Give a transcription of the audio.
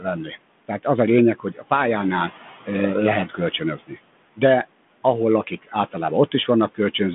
venni. Tehát az a lényeg, hogy a pályánál lehet kölcsönözni. De ahol lakik, általában ott is vannak kölcsönzők.